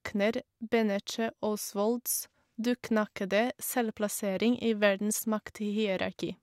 rakner Benneche Osvolds dukknakkede selvplassering i verdens makthierarki.